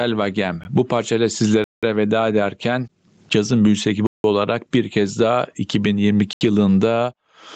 Selva Gem. Bu parçayla sizlere veda ederken cazın büyüsü ekibi olarak bir kez daha 2022 yılında